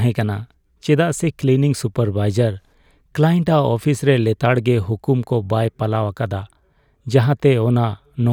ᱠᱟᱱᱟ ᱪᱮᱫᱟᱜ ᱥᱮ ᱠᱞᱤᱱᱤᱝ ᱥᱩᱯᱟᱨᱵᱷᱟᱭᱡᱟᱨ ᱠᱞᱟᱭᱮᱱᱴ ᱟᱜ ᱚᱯᱷᱤᱥ ᱨᱮ ᱞᱮᱛᱟᱲ ᱜᱮ ᱦᱩᱠᱩᱢ ᱠᱚ ᱵᱟᱭ ᱯᱟᱞᱟᱣ ᱟᱠᱟᱫᱟ ᱡᱟᱦᱟᱛᱮ ᱚᱱᱟ